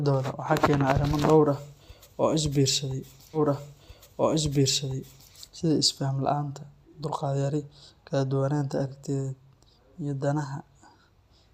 dhexdooda waxa keena arrimo dhowr ah oo isbiirsaday sida isfahan la’aanta, dulqaad yari, kala duwanaanta aragtiyeed, iyo danaha